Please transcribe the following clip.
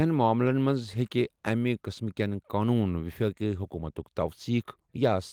معاملَن منٛز ہٮ۪کَہِ اَمہِ قسٕمٕہٕ کین قونوٗن وفٲقی حکوٗمتٗك توثیق یا